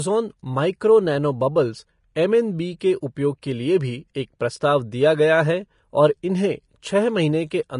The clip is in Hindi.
ozone micro nano bubbles MNB के उपयोग के लिए भी एक प्रस्ताव दिया गया है और इन्हें छः महीने के